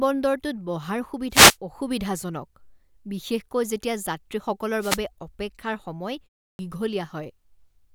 বিমানবন্দৰটোত বহাৰ সুবিধা অসুবিধাজনক, বিশেষকৈ যেতিয়া যাত্ৰীসকলৰ বাবে অপেক্ষাৰ সময় দীঘলীয়া হয়।